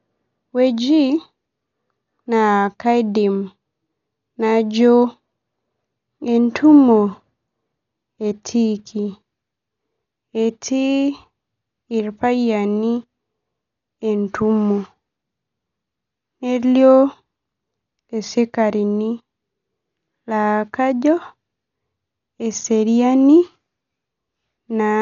wueji naa kaidim najo entumo etiiki etii irpayiani entumo nelio isikarini laa kajo eseriani naa